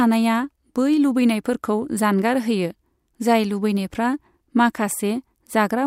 थानाया बै लुबैनायफोरखौ जानगार होयो, जाय लुबैनायफ्रा माखासे जाग्रा